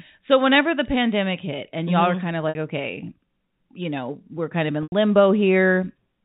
So whenever the pandemic hit and y'all mm-hmm. are kind of like, okay, you know, we're kind of in limbo here.